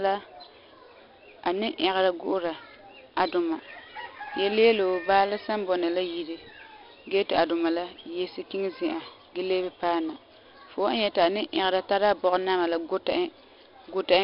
la ka ni ɛgera gu'ura ka duma. Yele yele wuu baa la san bɔna la yire gee ti a duma la yese kiŋɛ zi'an gee lebe paɛ na, fu wan nyɛ ti a ni ɛgera tara ka bɔgenama la guta e, guta